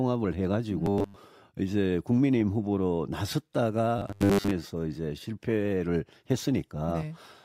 통합을 해가지고 음. 이제 국민의힘 후보로 나섰다가 경선에서 이제 실패를 했으니까 네.